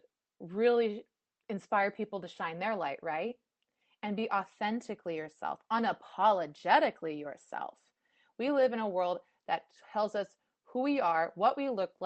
really inspire people to shine their light, right? And be authentically yourself, unapologetically yourself. We live in a world that tells us who we are, what we look